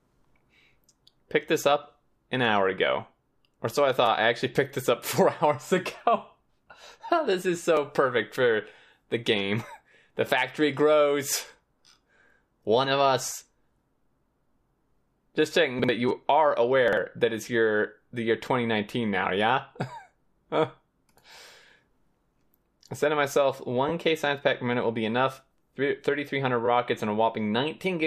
Picked this up an hour ago, or so I thought. I actually picked this up four hours ago. this is so perfect for the game. The factory grows. One of us. Just checking, but you are aware that it's your the year 2019 now, yeah? I said to myself, 1K science pack per minute will be enough. 3,300 rockets and a whopping 19